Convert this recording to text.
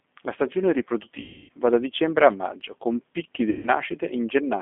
La stagione riproduttiva va da dicembre a maggio, con picchi delle nascite in